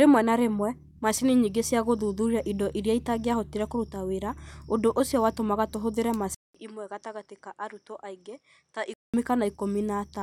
Rĩmwe na rĩmwe, macini nyingĩ cia gũthuthuria indo iria itingĩahotire kũruta wĩra, ũndũ ũcio watũmaga tũhũthĩre macini ĩmwe gatagatĩ ka arutwo aingĩ ta ikũmi kana ikũmi na